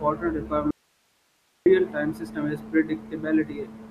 important requirement real-time system is predictability